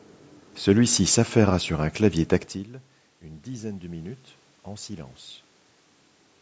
Celui-ci s’affaira sur un clavier tactile une dizaine de minutes, en silence.